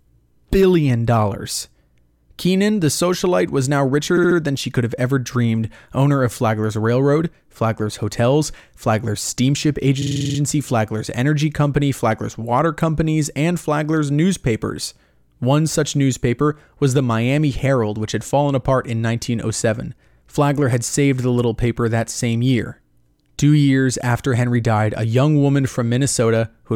billion. Kenan, the socialite, was now richer than she could have ever dreamed, owner of Flagler's Railroad, Flagler's Hotels, Flagler's Steamship Agency, Flagler's Energy Company, Flagler's Water Companies, and Flagler's Newspapers. One such newspaper was the Miami Herald, which had fallen apart in 1907. Flagler had saved the little paper that same year. Two years after Henry died, a young woman from Minnesota who